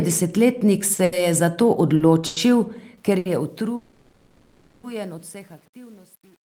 se je za to odločil, ker je utrujen od vseh aktivnosti, ima pa tudi druge